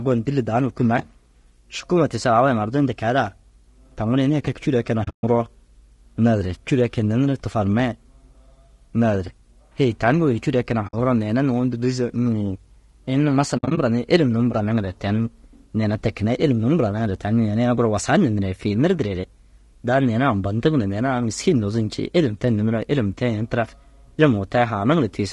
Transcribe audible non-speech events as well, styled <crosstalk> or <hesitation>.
gon dîlli dau kûi nak. Šukuuma tiisoo au ai ŋarduu inda kai raa taŋu ru ini ai kee cûro ai keenaa haŋuroo naazere cûro ai kee ninirig tufarimee. Naazire hêe tani wêen cûro ai keenaa haŋiroo neere nuŋu <hesitation> inii ini nuu masal num buranii num buraniŋire ten nee re ti kenei ilum num bura niŋire tani ini ai buru wusaa ninireere fi nirdireere daa neere ampantiŋire neere au mîskin nuuzu ncii ilim te niniroo ilim te ini tira yimuu te haaniŋire